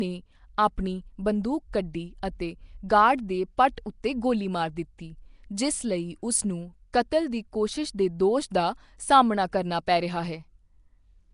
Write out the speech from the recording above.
ਨੇ ਆਪਣੀ ਬੰਦੂਕ ਕੱਢੀ ਅਤੇ ਗਾਰਡ ਦੇ ਪੱਟ ਉੱਤੇ ਗੋਲੀ ਮਾਰ ਦਿੱਤੀ, ਜਿਸ ਲਈ ਉਸ ਨੂੰ ਕਤਲ ਦੀ ਕੋਸ਼ਿਸ਼ ਦੇ ਦੋਸ਼ ਦਾ ਸਾਹਮਣਾ ਕਰਨਾ ਪੈ ਰਿਹਾ ਹੈ।